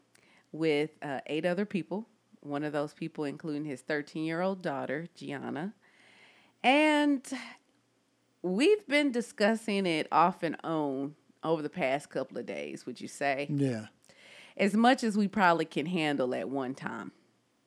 with uh, eight other people, one of those people including his 13 year old daughter, Gianna. And we've been discussing it off and on over the past couple of days, would you say? Yeah. As much as we probably can handle at one time.